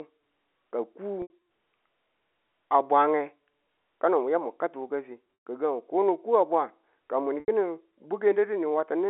ka a ku a bwa nge, kano yamu ka ti wuka fi gi̱gang koko ku a bwa ka mun ki̱nin bugen di̱di ni watinuwe,